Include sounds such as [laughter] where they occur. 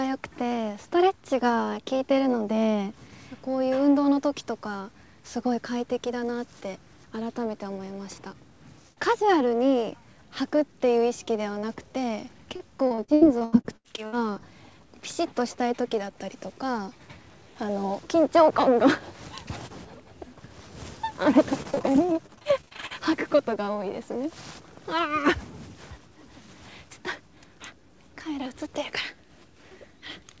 良くてストレッチが効いてるのでこういう運動の時とかすごい快適だなって改めて思いましたカジュアルに履くっていう意識ではなくて結構ジーンズを履く時はピシッとしたい時だったりとかあの緊張感が [laughs] ある時とかに [laughs] 履くことが多いですね。あメラ映ってるから